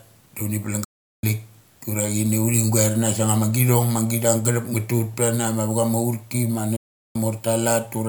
uni plung slik ura uthi guarna sang nga gi thong ma git angga thup nga tu ut ptha na mava kama aurki ma nasot morta lat